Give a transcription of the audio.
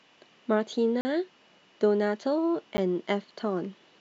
Martina Donato and Afton